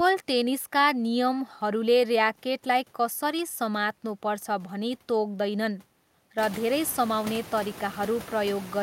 टेबलटेनिसका नियमहरूले ऱ्याकेटलाई कसरी समात्नुपर्छ भनी तोक्दैनन्, र धेरै समाउने तरिकाहरू प्रयोग